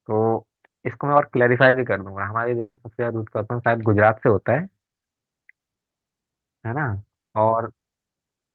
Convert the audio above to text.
तो इसको मैं और क्लेरिफाई भी कर दूंगा हमारे देश सबसे ज्यादा दूध का उत्पादन शायद गुजरात से होता है है ना और